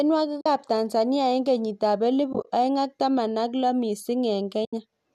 tyenwogik ab Tanzania eng' kenyit ab elibu aeng' ak taman ak lo missing eng Kenya